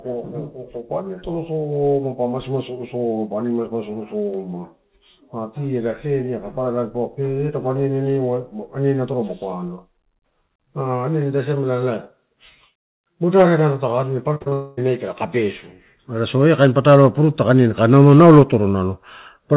koa, koa, koa pa ani atorosoma pa masu, musu, masuru soma pa ani musu, masuru soma tea ela keeniaka papara nalo dipaua kee eh tagu aniani ani, anianiua niani atoro magu ah aniani ida siamela ela, modarare taka ariru paparataim tape aikala kai besu. So eh kain pataloua fruit taka aniani kai naulo atoro nalo.